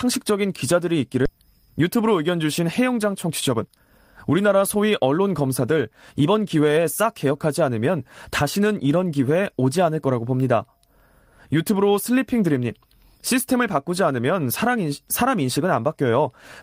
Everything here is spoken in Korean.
상식적인 기자들이 있기를 유튜브로 의견 주신 해영장 청취자분. 우리나라 소위 언론 검사들 이번 기회에 싹 개혁하지 않으면 다시는 이런 기회 오지 않을 거라고 봅니다. 유튜브로 슬리핑 드림님. 시스템을 바꾸지 않으면 사람, 인식, 사람 인식은 안 바뀌어요.